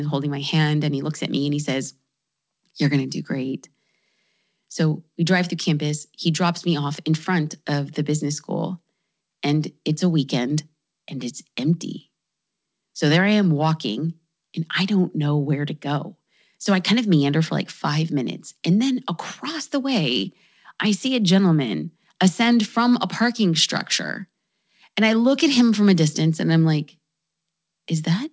is holding my hand, and he looks at me and he says, You're going to do great. So we drive through campus. He drops me off in front of the business school, and it's a weekend and it's empty. So there I am walking, and I don't know where to go. So I kind of meander for like five minutes. And then across the way, I see a gentleman ascend from a parking structure and I look at him from a distance and I'm like, is that